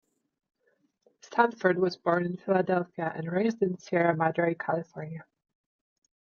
Sanford was born in Philadelphia and raised in Sierra Madre, California.